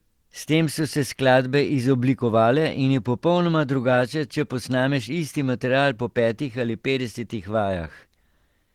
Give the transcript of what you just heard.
S tem so se skladbe izoblikovale in je popolnoma drugače, če posnameš isti material po petih ali petdesetih vajah.